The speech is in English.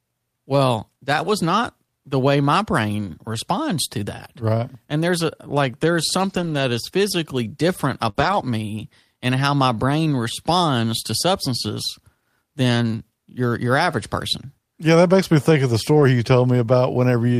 well that was not the way my brain responds to that. Right. And there's a like there's something that is physically different about me and how my brain responds to substances than your your average person. Yeah, that makes me think of the story you told me about whenever you